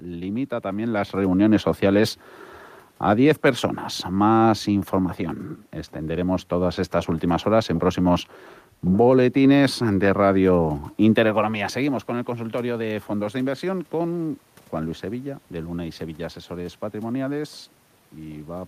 limita también las reuniones sociales a 10 personas. Más información. Extenderemos todas estas últimas horas en próximos boletines de Radio Intereconomía. Seguimos con el consultorio de fondos de inversión con Juan Luis Sevilla, de Luna y Sevilla Asesores Patrimoniales y va a